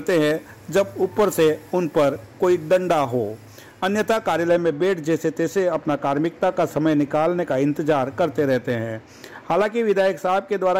करते हैं जब ऊपर से उन पर कोई डंडा हो अन्यथा कार्यालय में बैठ जैसे तैसे अपना कार्मिकता का समय निकालने का इंतजार करते रहते हैं हालांकि विधायक साहब के द्वारा